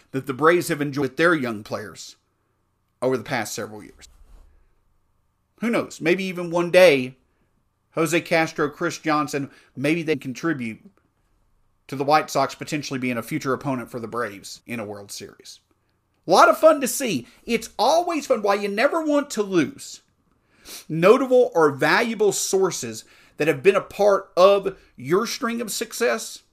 that the Braves have enjoyed with their young players over the past several years. Who knows? Maybe even one day, Jose Castro, Chris Johnson, maybe they contribute to the White Sox potentially being a future opponent for the Braves in a World Series. A lot of fun to see. It's always fun. Why you never want to lose notable or valuable sources that have been a part of your string of success,